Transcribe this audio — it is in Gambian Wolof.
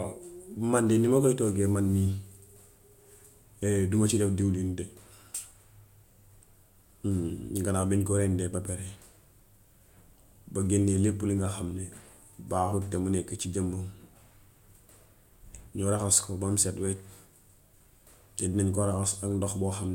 man de ni ma koy togge man mii de, duma ci def diwlin de gannaaw bañ ko rendee ba pare ba génne lépp li nga xam ne baaxul te mu nekk ci jëmm, ñu raxas ko bam set wecc, te dinañ ko raxas ak ndox boo xam